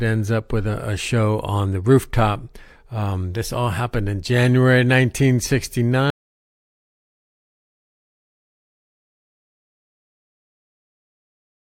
ends up with a, a show on the rooftop. Um, this all happened in January 1969.